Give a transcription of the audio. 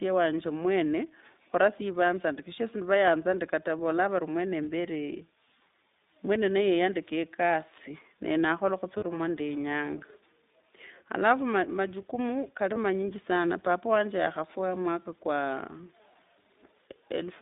yewanje mwene khurasya ya vanzandika ekasi shichira esye sivsganzandike taa. vavolaa vari mwene mbere. mwene neyeyan dika ekasi nee nakholotsa mwandenyaa halafu majukumu kali manejinji sana. papa wanje ya khafwaa omwaka kwa elfu